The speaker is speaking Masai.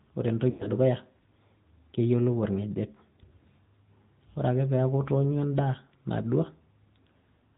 ore entoki edukuya keyiolou orng'ejep. Ore ake peeku itoonywa endaa nadua,